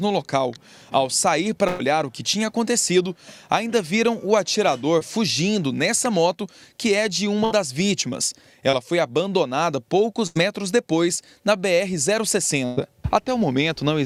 no local. Ao sair para olhar o que tinha acontecido, ainda viram o atirador fugindo nessa moto que é de uma das vítimas. Ela foi abandonada poucos metros depois na BR-060. Até o momento não